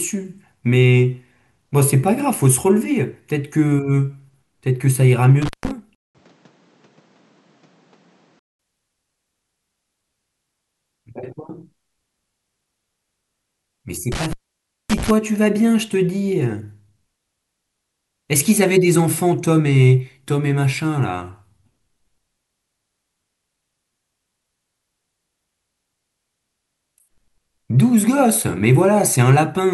déçu. Mais bon, c'est pas grave, faut se relever. Peut-être que, peut-être que ça ira mieux demain. Mais c'est toi tu vas bien, je te dis. Est-ce qu'ils avaient des enfants, Tom et Tom et machin là? Douze gosses, mais voilà, c'est un lapin.